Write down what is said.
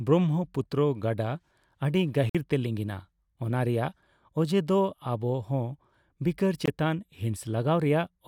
ᱵᱨᱚᱢᱵᱷᱚᱯᱩᱛᱛᱨᱚ ᱜᱟᱰᱟ ᱟᱰᱤ ᱜᱟᱦᱤᱨ ᱛᱮ ᱞᱤᱸᱜᱤᱱᱟ ᱚᱱᱟᱨᱮᱭᱟᱜ ᱚᱡᱮᱫᱚ ᱚᱵᱚᱦᱚᱵᱤᱠᱟᱨ ᱪᱮᱛᱟᱱ ᱦᱤᱸᱥ ᱜᱚᱞᱟᱣ ᱨᱮᱭᱟᱜ